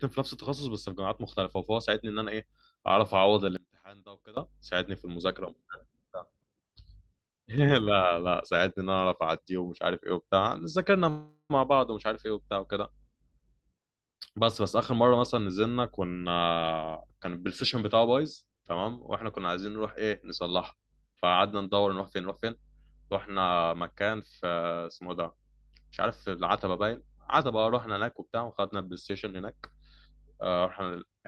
في نفس التخصص بس في جامعات مختلفه فهو ساعدني ان انا ايه اعرف اعوض الامتحان ده وكده ساعدني في المذاكره وبتاع. لا لا ساعدني ان انا اعرف اعديه ومش عارف ايه وبتاع ذاكرنا مع بعض ومش عارف ايه وبتاع وكده بس بس اخر مره مثلا نزلنا كنا كان البلاي ستيشن بتاعه بايظ تمام واحنا كنا عايزين نروح ايه نصلحه فقعدنا ندور نروح فين نروح فين رحنا مكان في اسمه ده مش عارف في العتبه باين عتبه رحنا هناك وبتاع وخدنا البلاي ستيشن هناك آه، رحنا